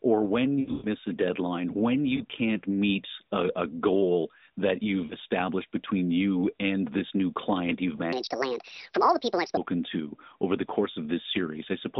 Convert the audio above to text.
or when you miss a deadline, when you can't meet a, a, goal that you've established between you and this new client you've managed to land, from all the people I've spoken to over the course of this series, I suppose